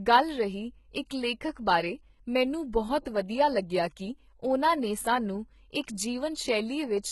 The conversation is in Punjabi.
ਗੱਲ ਰਹੀ ਇੱਕ ਲੇਖਕ ਬਾਰੇ, ਮੈਨੂੰ ਬਹੁਤ ਵਧੀਆ ਲੱਗਿਆ ਕਿ, ਉਨ੍ਹਾਂ ਨੇ ਸਾਨੂੰ ਇੱਕ ਜੀਵਨ ਸ਼ੈਲੀ ਵਿੱਚ